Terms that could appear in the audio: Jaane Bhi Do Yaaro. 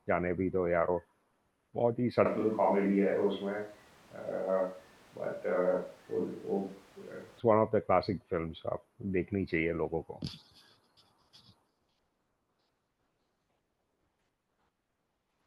जाने भी दो यारो बहुत ही सटल कॉमेडी है उसमें बट वो वो it's one of the classic films आप देखनी चाहिए लोगों को